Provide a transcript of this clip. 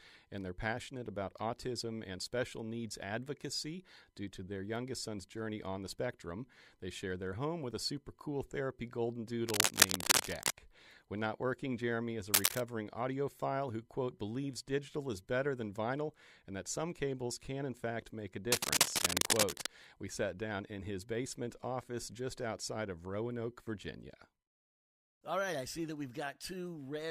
and they're passionate about autism and special needs advocacy due to their youngest son's journey on the spectrum. They share their home with a super cool therapy golden doodle named Jack. When not working, Jeremey is a recovering audiophile who, quote, believes digital is better than vinyl and that some cables can, in fact, make a difference, end quote. We sat down in his basement office just outside of Roanoke, Virginia. All right, I see that we've got two red